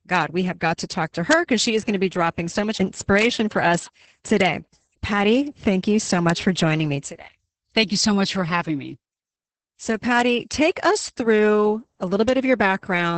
God, we have got to talk to her because she is going to be dropping so much inspiration for us today. Pattie, thank you so much for joining me today. Thank you so much for having me. So, Pattie, take us through a little bit of your background.